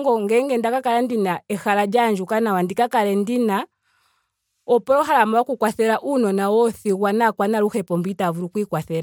ngele nda kala ndina ehala lyaandjuka nawa. ndi ka kale ndina opolohalama yoku kwathela aanona wothigwa naakwanaluhepo mboka itaaya vulu oku ikwathela.